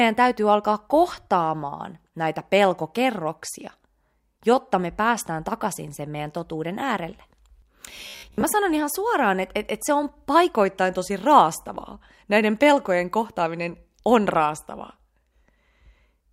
meidän täytyy alkaa kohtaamaan näitä pelkokerroksia, jotta me päästään takaisin sen meidän totuuden äärelle. Ja mä sanon ihan suoraan, että, että, että se on paikoittain tosi raastavaa. Näiden pelkojen kohtaaminen on raastavaa.